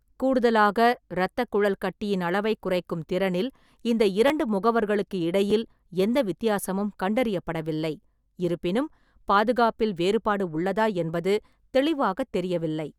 கூடுதலாக, இரத்தக்குழல் கட்டியின் அளவைக் குறைக்கும் திறனில் இந்த இரண்டு முகவர்களுக்கு இடையில் எந்த வித்தியாசமும் கண்டறியப்படவில்லை; இருப்பினும், பாதுகாப்பில் வேறுபாடு உள்ளதா என்பது தெளிவாகத் தெரியவில்லை.